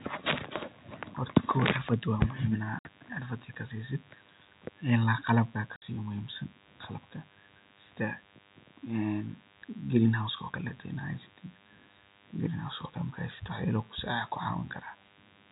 Horta kow xirfada waa muhimna, xirfadi kasesid ilaa qalabka kasi muhimsan qalabkaa sidaa een green houseko kaleto inaad hesatid green houseko kale markad hesatid wax idhil uu ka cawin karaa.